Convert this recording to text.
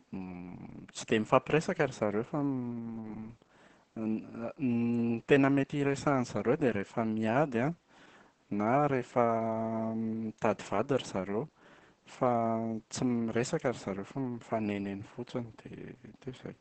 tsy dia mifampiresaka ry zareo fa ny ny tena mety hiresan’izareo dia rehefa miady an na rehefa mitady vady ry zareo o fa tsy miresaka ry zareo fa mifanena eny fotsiny dia, dia izay.